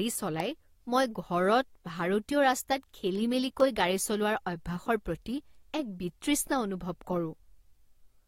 চলাই, মই ঘৰত, ভাৰতীয় ৰাস্তাত খেলিমেলিকৈ গাড়ী চলোৱাৰ অভ্যাসৰ প্ৰতি এক বিতৃষ্ণা অনুভৱ কৰো।